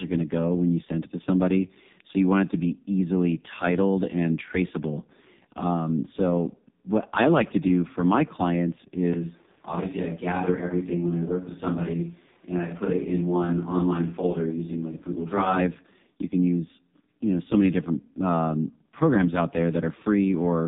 are going to go when you send it to somebody, so you want it to be easily titled and traceable. Um, so what I like to do for my clients is obviously I gather everything when I work with somebody and I put it in one online folder using like Google Drive. You can use you know so many different um, programs out there that are free or